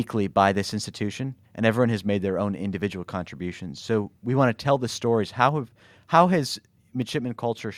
uniquely by this institution and everyone has made their own individual contributions. So we want to tell the stories how have how has midshipman culture